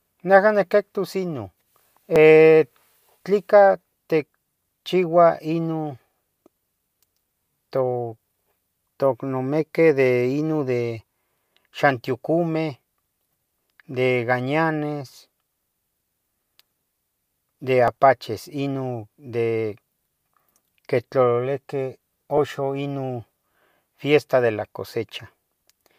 Naga niccactus Inun tleca ticchiuah inon tocnomequeh de ino xantiocomeh de gañanes de apaches inon quetorolequeh oxu inon Fiesta de La Cosecha